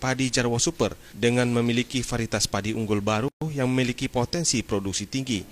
padi Jarwo Super dengan memiliki varietas padi unggul baru yang memiliki potensi produksi tinggi